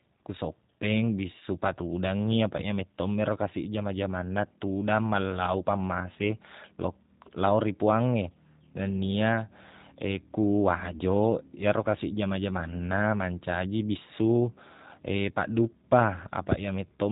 ku soppeng bissu patudangngi apaq iyamettongmiro kasiq jama-jamanna tudang mallau pammase lok- lao ri puangnge nennia ku wajoq iyaro kasiq jama-jamanna mancaji bissu padduppa apaq iyamettommiro